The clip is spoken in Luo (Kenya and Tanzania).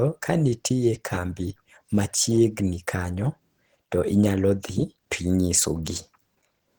ka nitie kambi machiegni kanyo to inyalo dhi tinyiso gi